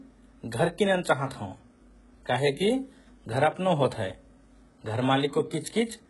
घर किनन चाहत हओं । काहेकि घर अपनो होत हए । घर मालिकको किचकिच